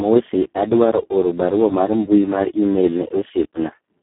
amosi adwaro oro barua mar mbui mar email ne osiepna